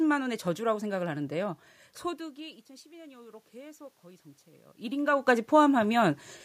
원의 저주라고 생각을 하는데요. 소득이 2012년 이후로 계속 거의 정체예요. 1인 가구까지 포함하면